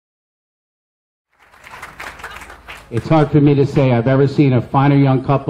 It's hard for me to say I've ever seen a finer young couple